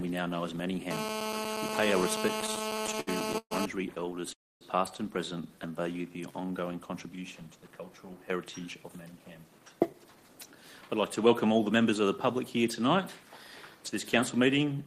we now know as Manningham. We pay our respects to Wurundjeri elders past and present and value the ongoing contribution to the cultural heritage of Manningham. I'd like to welcome all the members of the public here tonight to this council meeting